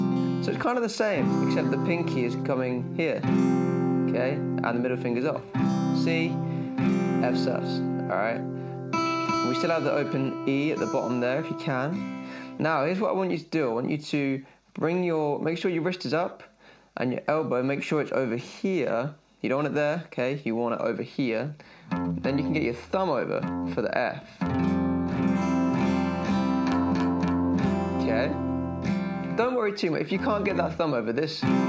So it's kind of the same, except the pinky is coming here, okay, and the middle finger's off. C, F sus, alright? We still have the open E at the bottom there, if you can. Now, here's what I want you to do. I want you to bring your, make sure your wrist is up and your elbow, make sure it's over here. You don't want it there, okay? You want it over here. Then you can get your thumb over for the F. Okay? don't worry too much. If you can't get that thumb over this,